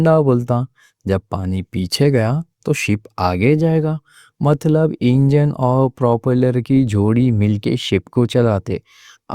فنڈا بولتا، جب پانی پیچھے گیا تو شپ آگے جائے گا۔ مطلب انجن اور پروپلر کی جوڑی مل کے شپ کو چلاتے۔